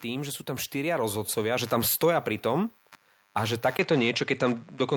tým, že sú tam štyria rozhodcovia, že tam stoja pri tom, a že takéto niečo, keď tam dokonca